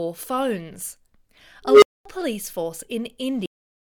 phones police force in India